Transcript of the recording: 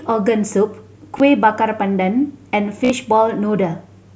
organ soup Kuih Bakar Pandan and fishball noodle